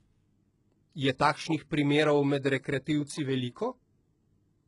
Je takšnih primerov med rekreativci veliko?